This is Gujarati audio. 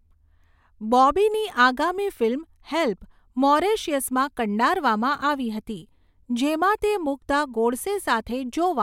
બોબીની આગામી ફિલ્મ 'હેલ્પ' મોરેશિયસમાં કંડારવામાં આવી હતી, જેમાં તે મુગ્ધા ગોડસે સાથે જોવા